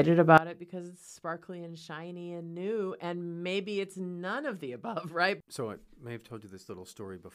about it because it's sparkly and shiny and new and maybe it's none of the above right so i may have told you this little story